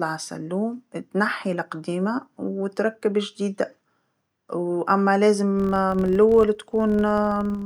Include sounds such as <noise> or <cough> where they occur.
السلوم، تنحي القديمه وتركب الجديده وأما لازم <hesitation> من اللول تكون